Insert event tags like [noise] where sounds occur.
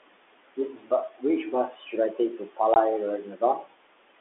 which [unintelligible] which bus should I take to Palais [unintelligible]